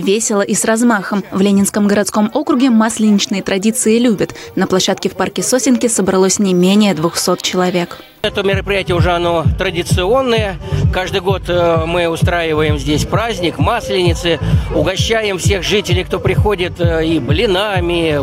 весело и с размахом. В Ленинском городском округе масленичные традиции любят. На площадке в парке Сосенки собралось не менее 200 человек. Это мероприятие уже оно традиционное. Каждый год э, мы устраиваем здесь праздник Масленицы, угощаем всех жителей, кто приходит э, и блинами,